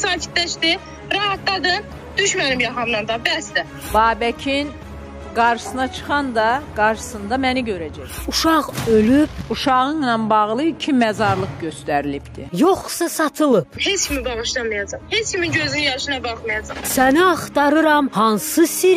sakitləşdi, rahatladın. Düşmənim yaxamdan da, bəsdir. Babəkin qarşısına çıxan da qarşısında məni görəcək. Uşaq ölüb, uşağınla bağlı iki məzarlıq göstərilibdi. Yoxsa satılıb. Heç kimi bağışlamayacam. Heç kimin gözünün yaşına baxmayacam. Səni axtarıram, hansı sirrin